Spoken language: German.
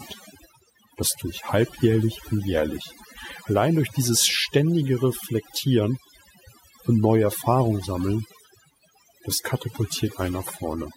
Und das tue ich halbjährlich und jährlich. Allein durch dieses ständige Reflektieren und neue Erfahrungen sammeln, das katapultiert einen nach vorne.